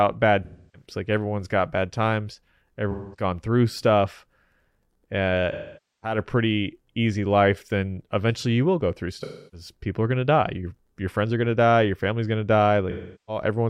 bad Like everyone's got bad times. Everyone's gone through stuff. Uh, a pretty easy life, then eventually you will go through stuff people are gonna die. your friends are gonna die. Your family's gonna die. Like everyone's